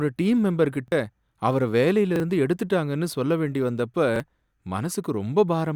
team மெம்பர்கிட்ட அவரை வேலையில இருந்து எடுத்துட்டாங்கனு சொல்ல வேண்டி வந்தப்ப மனசுக்கு ரொம்ப பாரமா